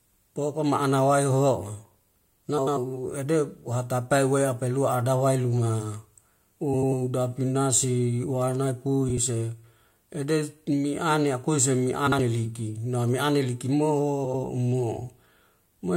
pokona anawai hohoe, na uede uhatapi we apelua adawai luma udapinasi uanapuise ede miane akuse miane liki, namine liki moho mu'o moi